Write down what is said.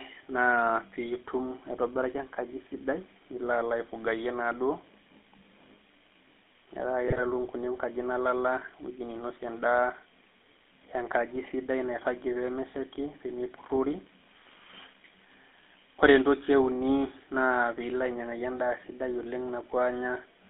naa piitum aitobiraki enkaji sidai nilo alo aifugayie naaduo metaa keeta ilikunkuni enkaji nalala nainosie endaa enkaji sidai nairagie peemeshaiki ore entoki eeini naa piilo ainyiang'aki endaa sidai oleng napuo aanya